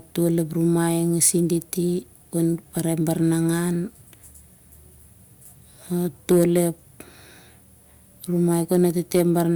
tol ep romai gas in dit kon parai ep baranangan, oh tol ep rumai kon atete ep